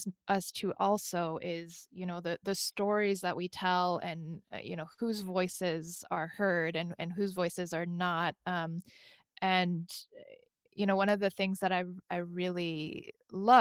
us to also is, you know, the the stories that we tell and uh, you know whose voices are heard and and whose voices are not um and you know one of the things that I I really